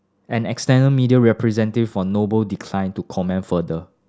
an external media representative for Noble declined to comment further